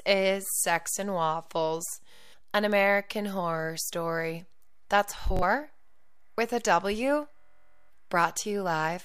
is Sex and Waffles, an American horror story. That's whore with a W, brought to you live